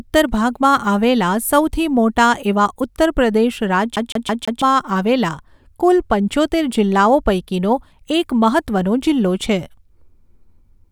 ઉત્તર ભાગમાં આવેલા સૌથી મોટા એવા ઉત્તર પ્રદેશ રાજ્યમાં આવેલા કુલ પંચોતેર જિલ્લાઓ પૈકીનો એક મહત્વનો જિલ્લો છે.